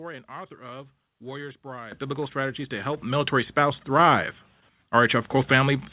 and author of Warrior's Bride Biblical Strategies to Help Military Spouse Thrive. RHF co family